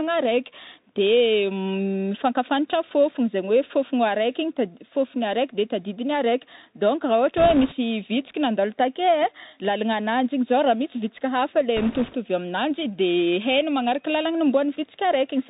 araiky de mifankafantatra fofony zegny hoe fofogny araiky- fofogny araiky de tadidiny araiky donc raha ohatra hoe misy vitsiky nandalo take, lalangnanjy igny zao raha nisy vitsika hafa le nitovitovy aminanjy de hainy manaraka lalana nomboagny vitsika araiky